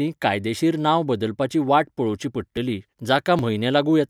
कायदेशीर नांव बदलपाची वाट पळोवची पडटली, जाका म्हयने लागूं येतात.